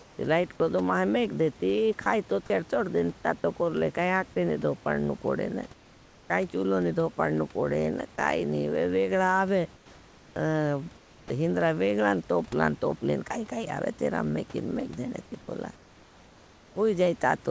चुलो कोड़ नी दो पाड़ना पाड़ना करते हैं, तो क्य विकला आवे ईंदर वेगलान तोपलान तोपलेन थे। तेरा में किन में देने थी बोला होई जाएता